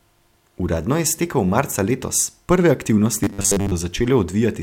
Uradno je stekel marca letos, prve aktivnosti pa se bodo začele odvijati